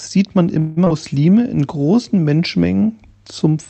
sieht man immer Muslime in großen Menschenmengen zum